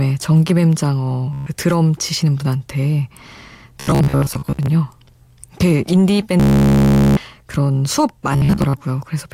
전기뱀장어 그 드럼 치시는 분한테 드럼 배웠었거든요. 그 인디 그런 수업 많이 하더라고요. 그래서